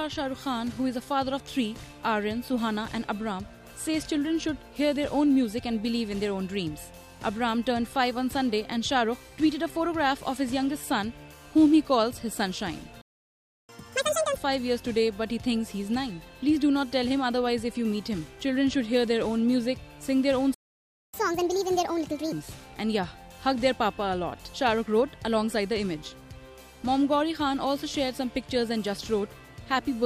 Shah Rukh Khan, who is a father of three, Aryan, Suhana, and Abram, says children should hear their own music and believe in their own dreams. Abram turned five on Sunday, and Shah Rukh tweeted a photograph of his youngest son, whom he calls his sunshine. My sunshine turns five years today, but he thinks he's nine. Please do not tell him otherwise if you meet him. Children should hear their own music, sing their own songs, and believe in their own little dreams. And yeah, hug their papa a lot, Shah Rukh wrote alongside the image. Mom Gauri Khan also shared some pictures and just wrote, Happy